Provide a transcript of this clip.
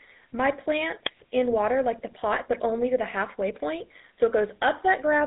my plants in water like the pot, but only to the halfway point. So it goes up that gravel